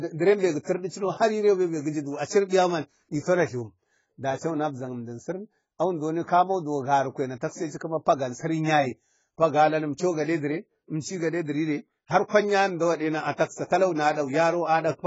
dure be gitirdun cuno hari bebe gijudu acir buyauman ditau ajluwum, daci wunabzak emdun sirin auwun dono kamo za gara kwaya ya takseci kuma pagan sirin yaye pagan emso gadi dire emci gadi durere har kwan yaye emdo gadi na a taksa talla na dau yaro nadauk